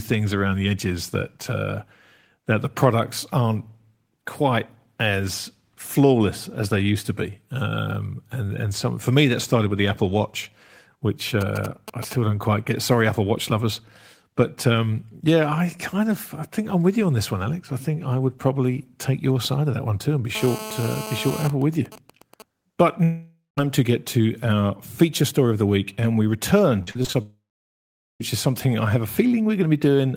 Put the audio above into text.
things around the edges that uh, that the products aren't quite as flawless as they used to be. Um, and and some, for me, that started with the Apple Watch, which uh, I still don't quite get. Sorry, Apple Watch lovers. But um, yeah, I kind of I think I'm with you on this one, Alex. I think I would probably take your side of that one too, and be short uh, be short Apple with you. But time to get to our feature story of the week, and we return to the subject which is something I have a feeling we're going to be doing